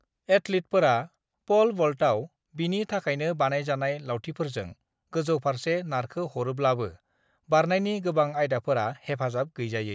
एथलीटफोरा pole वल्टआव बिनि थाखायनो बानायजानाय लावथिफोरजों गोजौफारसे नारखो हरोब्लाबो बारनायनि गोबां आयदाफोरा हेफाजाब गैजायै।